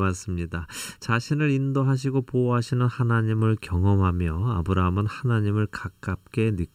맞습니다. 자신을 인도하시고 보호하시는 하나님을 경험하며 아브라함은 하나님을 가깝게